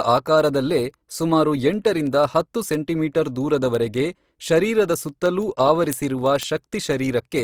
ಆಕಾರದಲ್ಲೇ ಸುಮಾರು ಎಂಟರಿಂದ ಹತ್ತು ಸೆಂಟಿಮೀಟರ್ ದೂರದವರೆಗೆ ಶರೀರದ ಸುತ್ತಲೂ ಆವರಿಸಿರುವ ಶಕ್ತಿ ಶರೀರಕ್ಕೆ